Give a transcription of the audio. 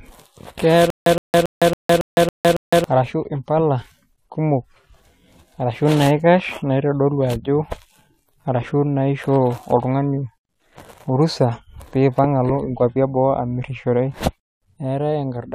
Keetae arashu imbala kumok, arashu naikash naitodolu ajo arashu naa aishoo oltungani orusa pee ipang alo inkuapi eboo amirishore. Etae enkardasi